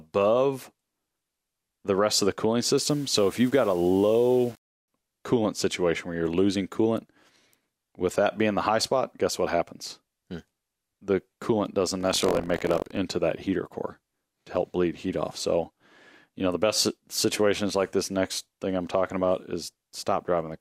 above the rest of the cooling system. So if you've got a low coolant situation where you're losing coolant, with that being the high spot, guess what happens? Hmm. The coolant doesn't necessarily make it up into that heater core to help bleed heat off. So, you know, the best situations like this next thing I'm talking about is stop driving the